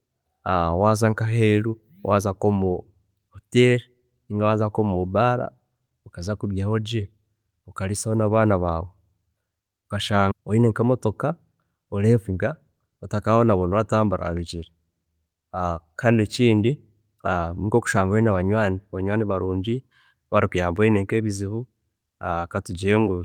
waaza nka aheeru, waaza nkomu hotel, ninga waaza nkomu baara okaza kuryaho gye okariisaho nabaana baawe, okashanga oyine nkemotoka, orevuga otakaabonabona oratambura habigyere, kandi ekindi nkokushanga oyine abanywaani, abanywaani barungi barakuyamba waaba oyine nkebizibu katugire ngu